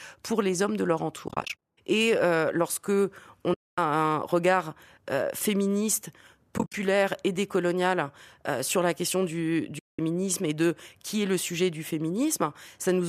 pour les hommes de leur entourage. Et euh, lorsque on un regard euh, féministe populaire et décolonial euh, sur la question du, féminisme et de qui est le sujet du féminisme, ça nous